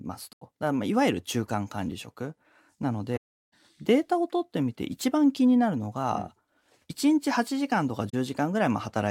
ますとだからまあいわゆる中間管理職なのでデータを取ってみて一番気になるのが、1日8時間とか10時間ぐらいま働